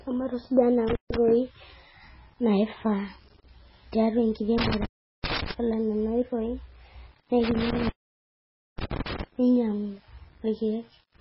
amu etusuja naa nkoitoi naifaa tiatu enkiremore Ore nena oitoi, na ninyang'u irkeek